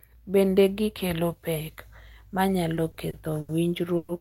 Bende, gikelo pek manyalo ketho winjruok